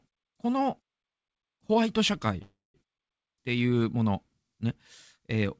このホワイト社会っていうもの、ね、えー、